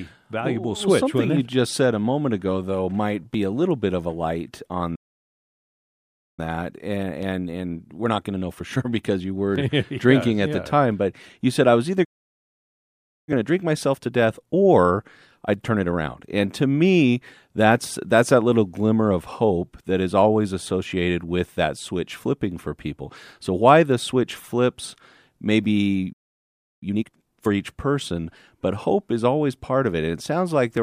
valuable well, switch. Something you just said a moment ago, though, might be a little bit of a light on that, and and, and we're not going to know for sure because you were drinking at yeah. the time. But you said I was either going to drink myself to death or I'd turn it around. And to me, that's that's that little glimmer of hope that is always associated with that switch flipping for people. So why the switch flips may be unique for each person, but hope is always part of it. And it sounds like there